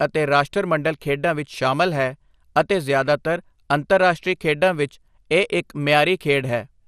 ਅਤੇ ਰਾਸ਼ਟਰਮੰਡਲ ਖੇਡਾਂ ਵਿੱਚ ਸ਼ਾਮਿਲ ਹੈ ਅਤੇ ਜ਼ਿਆਦਾਤਰ ਅੰਤਰਰਾਸ਼ਟਰੀ ਖੇਡਾਂ ਵਿੱਚ ਇਹ ਇੱਕ ਮਿਆਰੀ ਖੇਡ ਹੈ।